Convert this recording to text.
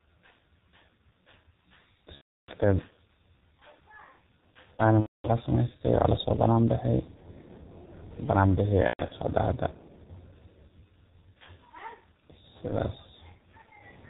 darteed waa lasoo banaan bexe, banaan bixi ayaa socdaa hada, sidaas